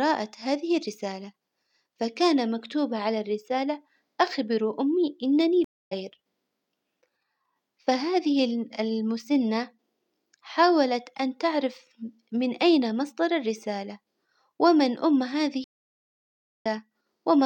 هذه الرسالة، فكان مكتوب على الرسالة أخبروا أمي إنني بخير، هذه ال- المسنة حاولت أن تعرف من أين مصدر الرسالة? ومن أم هذه الفتاة? وما